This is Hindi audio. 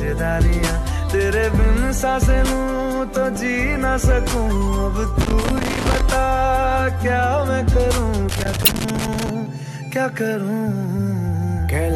साझेदारियां तेरे बिन सांसे लूं तो जी ना सकूं अब तू ही बता क्या मैं करूं क्या करूं क्या करूं Girl